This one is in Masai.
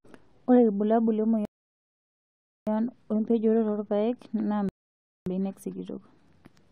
Ore irbulabul lemoyian oo empojoto toorpaek naa mnekek sikitok